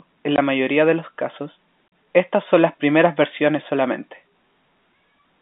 en la mayoría de los casos, estas son las primeras versiones solamente.